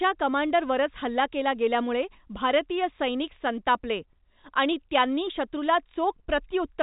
कमांडरवरच हल्ला केला गेल्यामुळे भारतीय सैनिक संतापले आणि त्यांनी शत्रूला चोख प्रत्युत्तर